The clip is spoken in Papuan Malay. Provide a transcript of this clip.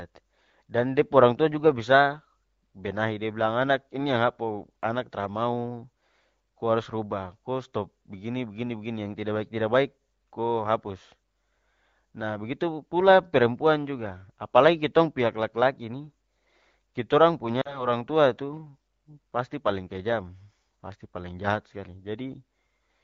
dan de pu orang tua juga bisa benahi. Anak, ini yang sa pu anak tra mau. Ko harus rubah, ko stop begini, begini, begini. Yang tidak baik, ko hapus! Nah, begitu pula perempuan juga, apalagi ketong pihak laki-laki nih, kitorang punya orang tua itu pasti paling kejam, pasti paling jahat skali. Jadi,